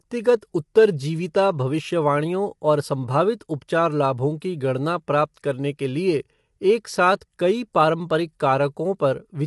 व्यक्तिगत उत्तरजीविता भविष्यवाणियों और संभावित उपचार लाभों की गणना प्राप्त करने के लिए एक साथ कई पारंपरिक कारकों पर